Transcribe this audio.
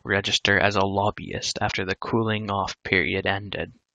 register as a lobbyist after the cooling off period ended.